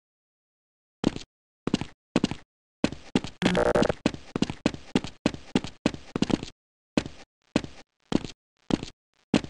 Thank you.